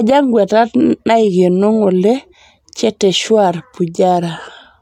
kaja nkuetat naikeno ng'ole cheteshwar pujara